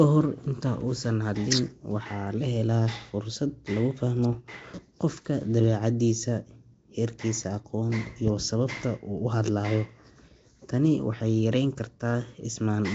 ka hor inta uusan hadlin waxaa la helaa fursad lagu fahmo qofka dawecadiisa heerkiisa aqoon iyo sababta uu u hadlayo Tani waxay yareyn kartaa